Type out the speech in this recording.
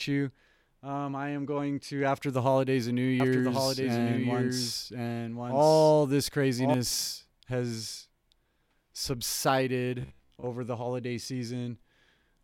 you. Um, I am going to, after the holidays and New Year's, and once all this craziness has subsided over the holiday season,